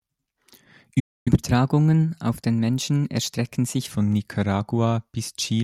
Übertragungen auf den Menschen erstrecken sich von Nicaragua bis Chile